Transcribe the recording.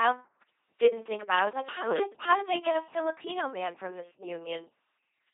child didn't think about it. I was like, how no. does how did they get a Filipino man from this union?